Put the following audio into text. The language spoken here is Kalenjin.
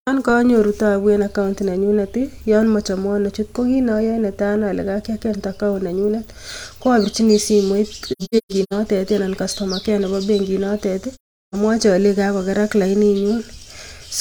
Yon konyooru taabu en account nenyuunet ak mochomwoon achut, ko kit neoyoe netai akere account nenyunet ak abirchi simoit benkit note anan kastomakea nebo benkinotet, amwochii alenyii kakogerak laininyun.